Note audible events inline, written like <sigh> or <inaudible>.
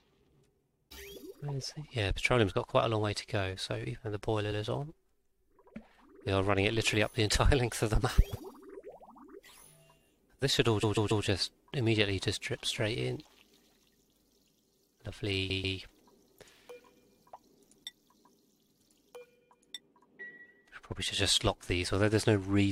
Yeah, petroleum's got quite a long way to go, so even though the boiler's on, we are running it literally up the <laughs> entire length of the map. This should all just immediately just drip straight in. Lovely. Probably should just lock these, although there's no reason